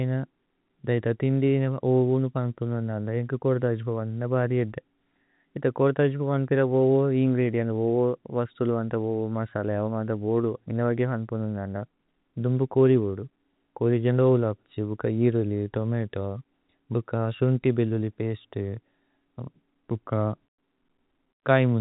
ദൈഥ ഥിന്ദിന ഓവോ ഉനു। പന്പുനു നന്ദ ഏന്ക കോര്ദാജിപു വന്ദന ബാരി ഏദ്ദ। ഇഥേ കോര്ദാജിപു വന്ദന പേര ഓവോ ഇന്ഗ്രേദിഏന്ത് ഓവോ। വസ്ഥുലു വന്ദന ഓവോ മസല ഏവ മധ ബോദു ഇന്ന। വഗേ പന്പുനു നന്ദ ദുമ്ബു കോരി ബോദു കോരി ജന്ദ। ഓവോ ലപുഛി ബുക ഇരുലി തോമതോ ബുക ശുന്തി ബേല്ലുലി। പസ്തേ ബുക കൈ